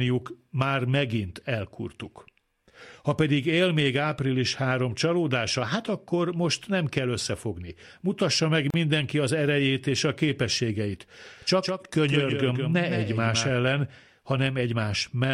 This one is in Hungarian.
mondaniuk, már megint elkurtuk. Ha pedig él még április három csalódása, hát akkor most nem kell összefogni. Mutassa meg mindenki az erejét és a képességeit. Csak könyörgöm, ne egymás ellen, hanem egymás